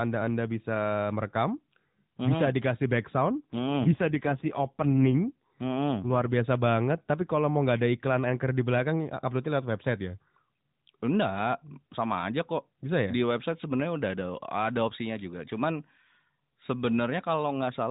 Anda-anda bisa merekam, mm bisa dikasih back sound, mm bisa dikasih opening. mm Luar biasa banget, tapi kalau mau nggak ada iklan Anchor di belakang uploadnya lewat website ya. Enggak, sama aja kok. Bisa ya? Di website sebenarnya udah ada ada opsinya juga. Cuman sebenarnya kalau nggak salah